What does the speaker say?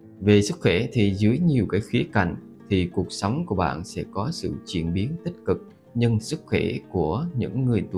Về sức khỏe thì dưới nhiều cái khía cạnh thì cuộc sống của bạn sẽ có sự chuyển biến tích cực nhưng sức khỏe của những người